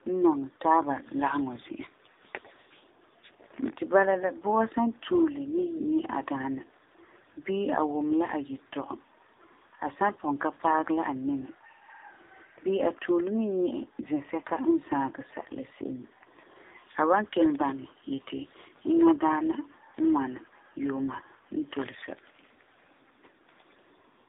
n nɔŋɛ taaba lageŋɔ zi'an. Ti bala la, bua san tuule bisɛ nyɛ a daana bii a wum la a yetɔgum, a san pugum ka paagɛ la a niŋan gee a tuule mɛ nyɛ e zɛsɛka n zaagɛ la se'em me a wan kelum baŋɛ ti eŋa daana n ŋwana, yuuma n tole sa.